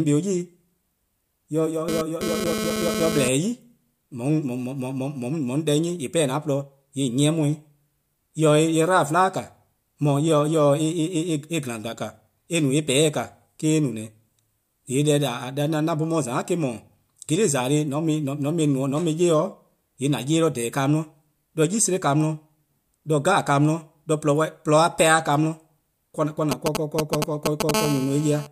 :dao' :yee' 'on kpa 'i 'weh :mor or :bleh-dih: 'o ' :on 'ye 'on deh 'nyi :eh 'pehn-dih 'an :porluh-dih :yee' :on 'ye-eh 'nyi, eh :se-eh nyor 'dlu 'vla :ka, eh mor eh :se eh :glan :glan :ka, :yee' eh :peheheh: :ka eh-: eh no. deh 'an 'bhorn 'on 'ye-a :za eh :mor, geli' :za-dih :deh :mor :an mu-eh 'ye :yee' :an 'ye-eh 'de :dhehehn. ka 'di, 'de 'yi 'sleh ka 'di, 'de ka 'jeh 'di, 'de :porluh-a dih 'pehn ka 'di :kaa nyor-a no eh 'ye-a.